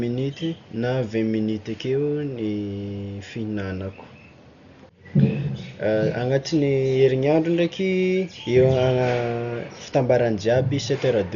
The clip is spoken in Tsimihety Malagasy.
minutes na vingt minute akeo ny fihinanako, agnatin'ny herigniandro ndraiky, eo agn- fitambarany jiaby sept heures